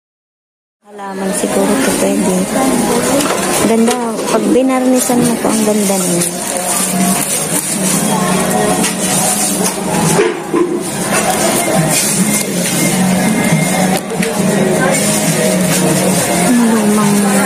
mga halaman siguro to pwede ganda pag binarnisan mo po ang ganda ninyo lumang